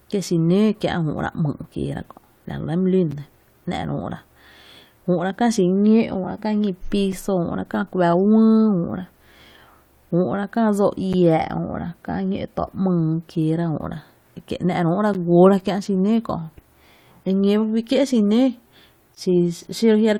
kié’ xinǿǿ üu’ra ‘myy kieera kö’ la re lɇ my lún ‘nⱥ’ re üu’ra, re üu’ra kä xiñó’ re üú’ra kä ñí’ piso, re üú’ra jy kuⱥⱥ’ wÿÿ re üú’ra, üú’ra kä dsoo iáá’ üú’ra kä ñó’ too ‘myy üú’ra kieera üú’ra, kie’ ´nⱥ’ re üú’ra guoora kiä’ xinǿǿ kö, eñóó ba fí kié’ xinǿǿ, kí xiro jiá’ re